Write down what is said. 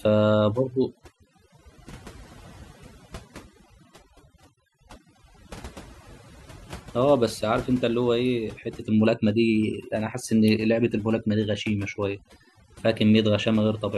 فبرضه اه بس عارف انت اللي هو ايه حته الملاكمه دي انا حاسس ان لعبه الملاكمه دي غشيمه شويه فيها كميه غشامه غير